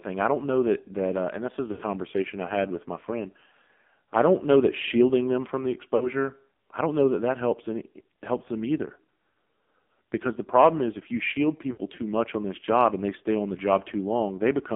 thing. I don't know that that, uh, and this is a conversation I had with my friend. I don't know that shielding them from the exposure. I don't know that that helps any helps them either. Because the problem is, if you shield people too much on this job and they stay on the job too long, they become